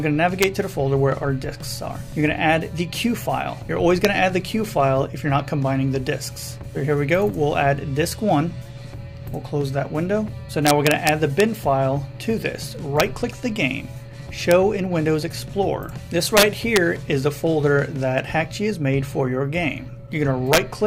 gonna navigate to the folder where our discs are. You're gonna add the cue file. You're always gonna add the cue file if you're not combining the discs. So here we go, we'll add disk one We'll close that window. So now we're going to add the bin file to this. Right click the game, Show in Windows Explorer. This right here is the folder that Hakchi has made for your game. You're going to right